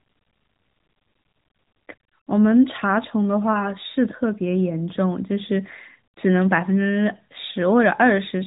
我们查重的话是特别严重，就是只能百分之十或者二十